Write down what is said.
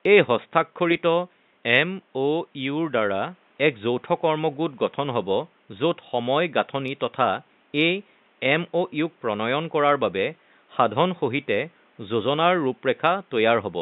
এই হস্তাক্ষৰিত এমঅইউৰ দ্বাৰা এক যৌথ কৰ্ম গোট গঠন হ'ব য'ত সময় গাঁথনি তথা এই এমঅইউক প্ৰণয়ন কৰাৰ বাবে সাধন সহিতে যোজনাৰ ৰূপৰেখা তৈয়াৰ হ'ব।